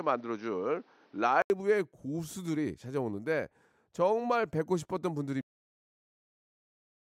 만들어줄 라이브의 고수들이 찾아오는데 정말 뵙고 싶었던 분들입니다.